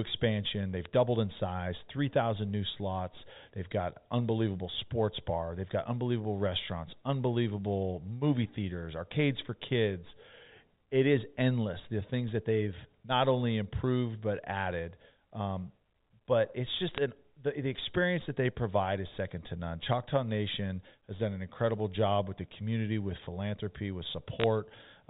expansion. They've doubled in size, 3,000 new slots. They've got unbelievable sports bar. They've got unbelievable restaurants, unbelievable movie theaters, arcades for kids. It is endless the things that they've not only improved but added. Um, but it's just an the, the experience that they provide is second to none. Choctaw Nation has done an incredible job with the community, with philanthropy, with support.